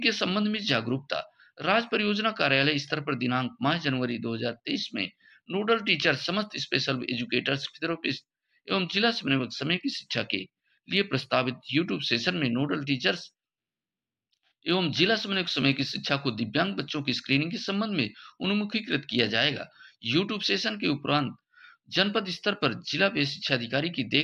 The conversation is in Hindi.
के संबंध में जागरूकता राज्य परियोजना कार्यालय स्तर पर दिनांक पांच जनवरी 2023 में नोडल टीचर समस्त स्पेशल एजुकेटर्स फिजियोथेरेपिस्ट एवं जिला समन्वयक समय की शिक्षा के लिए प्रस्तावित यूट्यूब सेशन में नोडल टीचर्स एवं जिला समन्वयक समय की शिक्षा को दिव्यांग बच्चों की स्क्रीनिंग के संबंध में उन्मुखीकृत किया जाएगा यूट्यूब सेशन के उपरांत जनपद स्तर पर जिला बेस शिक्षा अधिकारी की